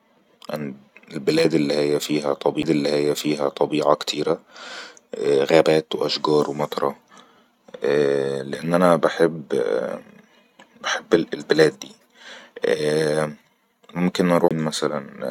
البلاد االلي فيها طبيعه كتيرة اااء غابات واشجار ومطره ااااء لأن انا بحب -بحب الب-البلاد دي اااء ممكن اروح مثلن